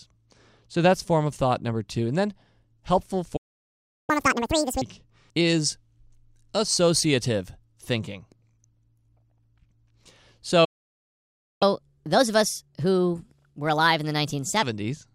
So that's form of thought number two. And then helpful form of thought number three this week is associative thinking. So, those of us who were alive in the 1970s